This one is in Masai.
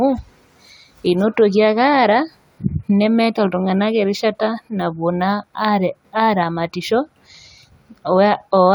einotoki ake aara, nemeata iltung'anak erishata napuo naa aramatisho, o